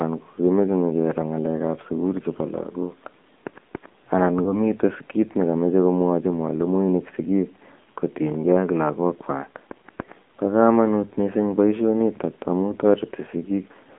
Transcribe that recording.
anan ko kakimache nyikiro ng'alek ap sukul chepo lagook anan mitei kiit ne kamache komwachi mwalimuinik sikiik kotinygei ak lagookwak. pa kamanut missing' poishonitok amu tareti sikiik